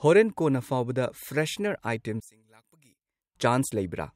ꯍꯣꯔꯦꯟ ꯀꯣꯟꯅ ꯐꯥꯎꯕꯗ ꯐ꯭ꯔꯦꯁꯅꯔ ꯑꯥꯏꯇꯦꯝꯁꯤꯡ ꯂꯥꯛꯄꯒꯤ ꯆꯥꯟꯁ ꯂꯩꯕ꯭ꯔ